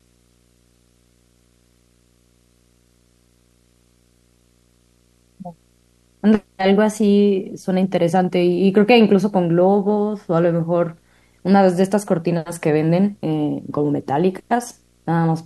Anda, Algo así suena interesante y, y creo que incluso con globos o a lo mejor una de estas cortinas que venden eh, como metálicas, nada más